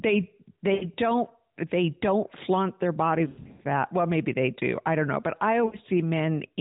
They, they don't they don't flaunt their bodies like that. Well, maybe they do. I don't know. But I always see men